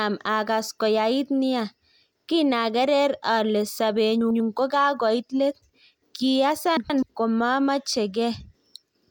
akas koyait nia, kinaker ale sapetnyu kokakoit let, kiyasan komamachen'ge.